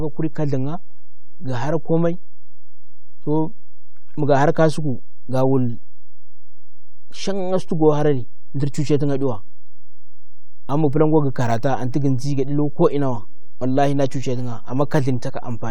wuta ka chaa gha! Gahara komari, gahara kasuku, shanga sutu go harari mɗir chuche ti nga ɗiwa, ama mmi ghu pla gwa ngi karata anti. Ngi ndzi gaɗi loko innawa wallahi mda chuche tunga amma mdacuche tu nga amma katlhdlai taka anfani